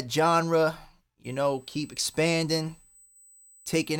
genre, you know, keep expanding, taking